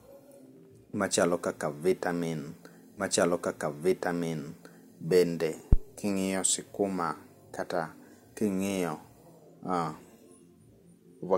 machalo kaka vitamin bende king'iyo sikuma kata king'iyo